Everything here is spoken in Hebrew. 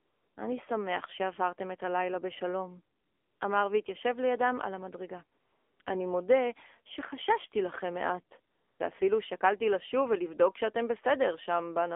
אני שמח שעברתם את הלילה בשלום, אמר והתיישב לידם על המדרגה. אני מודה שחששתי לכם מעט, ואפילו שקלתי לשוב ולבדוק שאתם בסדר שם